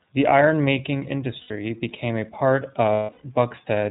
The iron-making industry became a major part of Buxted's